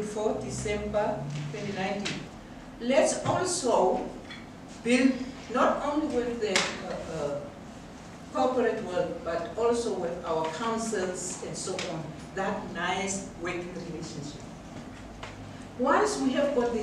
for December 2019. Let's also build not only with the uh, uh, corporate world, but also with our councils and so on, that nice working relationship. Once we have got